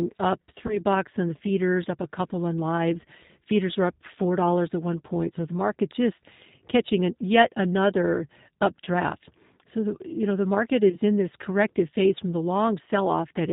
up three bucks on the feeders, up a couple on lives. Feeders were up four dollars at one point, so the market just catching yet another updraft. So the you know the market is in this corrective phase from the long sell-off that